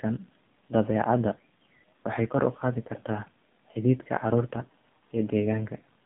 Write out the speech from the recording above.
dabeecadda waxay kor u qaadi kartaa xidhiidhka carruurta ee deegaanka.